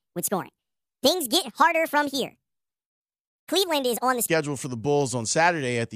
with scoring. Things get harder from here. Cleveland is on the schedule for the Bulls on Saturday at the